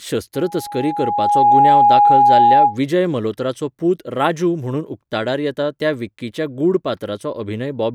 शस्त्र तस्करी करपाचो गुन्यांव दाखल जाल्ल्या विजय मल्होत्राचो पूत राजू म्हणून उक्ताडार येता त्या विक्कीच्या गूढ पात्राचो अभिनय